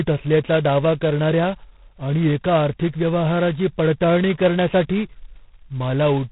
असल्याचा दावा करणाऱ्या आणि एका आर्थिक व्यवहाराची पडताळणी करण्यासाठी मला ओ.